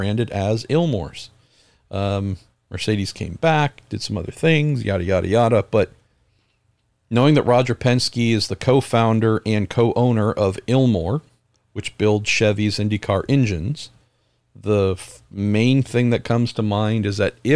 branded as Ilmores. Um, Mercedes came back, did some other things, yada, yada, yada. But knowing that Roger Penske is the co founder and co owner of Ilmore, which builds Chevy's IndyCar engines, the f- main thing that comes to mind is that